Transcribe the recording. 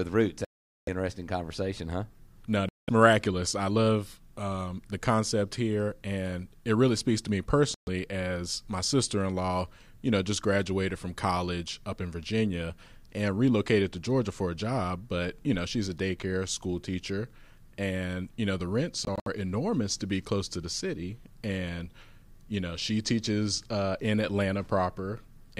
with Roots? interesting conversation, huh? No, miraculous. I love um, the concept here, and it really speaks to me personally as my sister-in-law, you know, just graduated from college up in Virginia and relocated to Georgia for a job, but you know, she's a daycare school teacher and you know, the rents are enormous to be close to the city and you know, she teaches uh, in Atlanta proper,